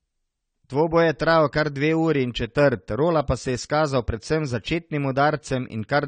Dvoboj je trajal kar dve uri in četrt, Rola pa se je izkazal predvsem z začetnim udarcem in kar